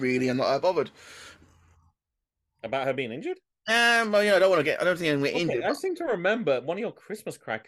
really am not bothered about her being injured. Um, well, you know, I don't want to get. I don't think anyone okay, injured. I seem to remember one of your Christmas crackers